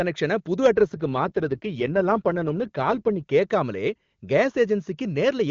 கனெக்ஷன புது அட்ரஸுக்கு மாத்துறதுக்கு என்னல்லாம் பண்ணணும்னு கால் பண்ணி கேக்காமலே கேஸ் ஏஜென்ஸிக்கு நேர்ல